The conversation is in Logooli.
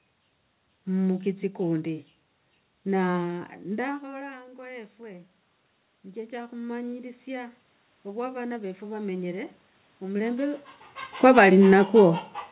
mukitsi kundi. Na nakhola hango wefwe njicha khumanyilisia vwa avana vefwe vamenyile, omulembe kwa vali nakwo.